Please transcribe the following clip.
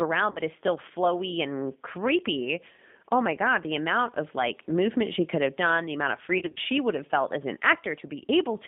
around but is still flowy and creepy. Oh my God, the amount of like movement she could have done, the amount of freedom she would have felt as an actor to be able to